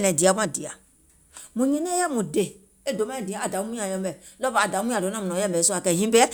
ɓɛ̀nɛ̀ŋ dìa maŋ dìȧ, mùŋ nyɛnɛŋ yɛi mùŋ dè e dòmaȧŋ diɛŋ a dȧwium nyȧŋ yɛmɛ̀ ɗɔɔbȧ aŋ dȧwium nyȧŋ donȧum nɔ̀ŋ yɛ̀mɛ̀ sùȧ kɛ̀ nyiŋ pɛɛ